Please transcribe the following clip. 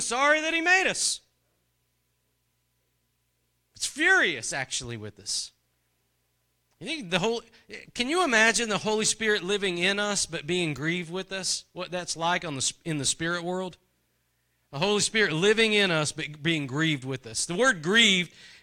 sorry that he made us. It's furious, actually, with us. You think the whole can you imagine the Holy Spirit living in us but being grieved with us? What that's like on the in the spirit world? The Holy Spirit living in us but being grieved with us. The word grieved,